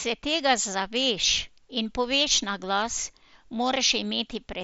se tega zaveš in poveš naglas, moraš imeti